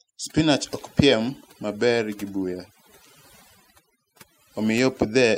Spinach okpiem maber gi buya, omiyo puthe